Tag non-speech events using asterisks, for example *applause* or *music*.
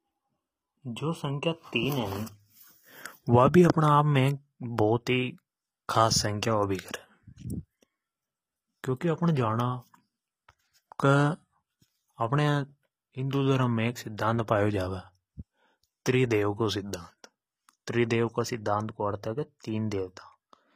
﻿जो संख्या तीन *noise* है नि वा भी अप ने आप में एक बहुत ही खास संख्या हो भी करें। के अप ण जाना अपने हिंदू धर्म में एक सिद्धांत पाया जा वे त्रिदेव को सिद्धांत त्रिदेव का सिद्धांत को अर्थ है की तीन देवता